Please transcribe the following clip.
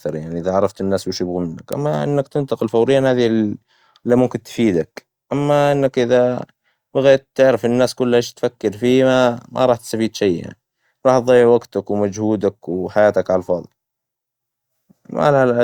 يعني إذا عرفت الناس وش يبغون منك، أما إنك تنتقل فورياً، هذي إللي ممكن تفيدك، أما إنك إذا بغيت تعرف الناس كلها إيش تفكر فيه، ما راح تستفيد شي يعني، راح تظيع وقتك ومجهودك، وحياتك عالفاظي، ما لها